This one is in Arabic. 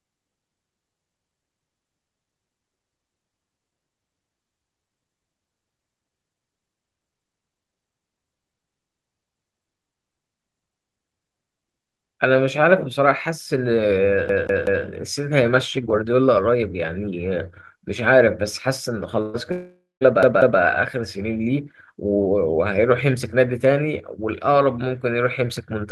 انا مش عارف بصراحه حاسس ان السيتي هيمشي جوارديولا قريب يعني مش عارف بس حاسس ان خلاص كده بقى اخر سنين ليه و- وهيروح يمسك نادي تاني والاقرب ممكن يروح يمسك